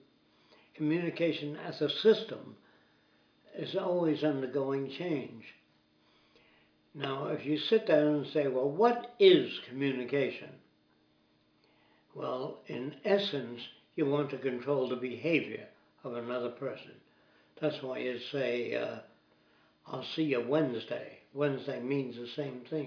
Communication as a system is always undergoing change. Now, if you sit down and say, well, what is communication? Well, in essence, you want to control the behavior of another person. That's why you say, uh, I'll see you Wednesday. Wednesday means the same thing